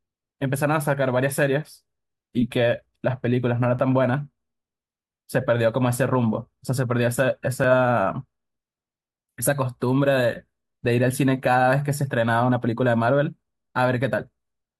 empezaron a sacar varias series y que las películas no eran tan buenas, se perdió como ese rumbo, o sea, se perdió esa, esa esa costumbre de, de ir al cine cada vez que se estrenaba una película de Marvel a ver qué tal.